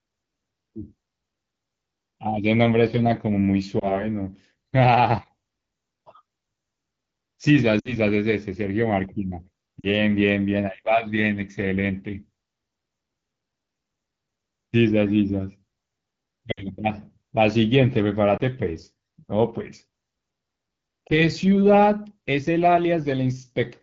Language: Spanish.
Ah, ese nombre suena como muy suave, ¿no? Sisas, Sisas es ese, Sergio Marquina. Bien, bien, bien, ahí vas bien, excelente. Sisas, Sisas. Bueno, la, la siguiente, prepárate pues. No, pues. ¿Qué ciudad es el alias de la inspectora